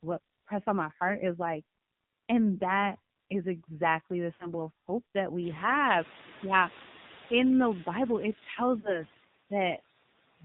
what pressed on my heart is like, and that is exactly the symbol of hope that we have. Yeah. In the Bible, it tells us that